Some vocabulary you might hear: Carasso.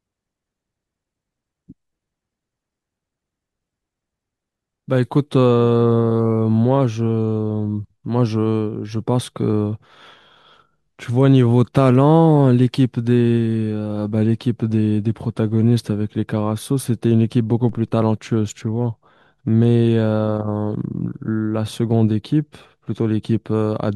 Bah écoute, euh, moi je, moi je, je pense que Tu vois, niveau talent, l'équipe des, euh, bah, l'équipe des, des protagonistes avec les Carasso, c'était une équipe beaucoup plus talentueuse, tu vois. Mais euh, la seconde équipe, plutôt l'équipe euh,